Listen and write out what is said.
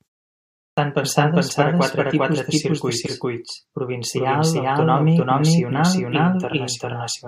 Estan pensades per a quatre tipus de circuits: provincial, autonòmic, nacional i internacional.